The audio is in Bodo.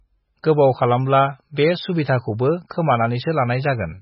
गोबाव खालामब्ला बे सुविधाखौबो खोमानानैसो लानाय जागोन